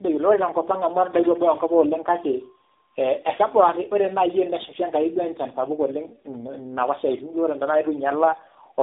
oleng, ore tenkopang ang amu eton eitu ebau enkopang kake ore naaji tenesha ankai enchan duo sapuk oleng, apa eton eitu einyala